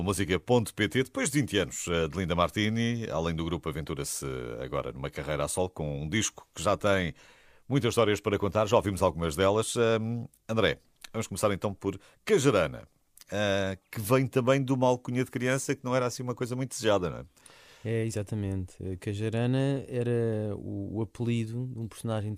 música.pt. Depois de 20 anos eh, de Linda Martini, além do grupo, aventura-se agora numa carreira a sol com um disco que já tem muitas histórias para contar. Já ouvimos algumas delas. Um, André, vamos começar então por Cajarana, uh, que vem também de uma alcunha de criança que não era assim uma coisa muito desejada, não é? É, exatamente. Eh, Cajarana era o, o, apelido de um personagem